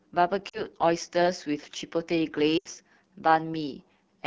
Barbecued Oysters with Chipotle Glaze Banh Mi